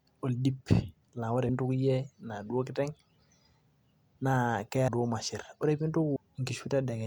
ol dip na ore intukuyie enaduoo kiteng naa keer iladuoo masher, ore pee intuku, inkishu tedekenya